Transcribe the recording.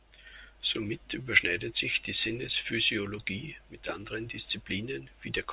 Somit überschneidet sich die Sinnesphysiologie mit anderen Disziplinen, wie der